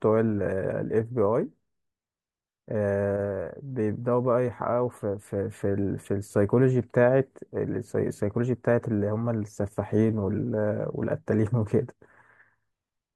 بتوع الاف بي اي بيبدأوا بقى يحققوا في في في ال في السيكولوجي بتاعت السيكولوجي بتاعت اللي هم السفاحين وال- آه، والقتالين وكده